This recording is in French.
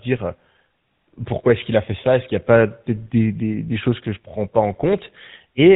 dire euh, pourquoi est-ce qu'il a fait ça, est-ce qu'il n'y a pas des, des, choses que je prends pas en compte. Et